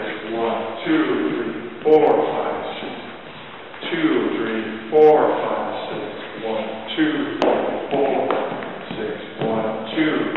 one, two, three, four, five, six, two, three, four, five, six, one, two,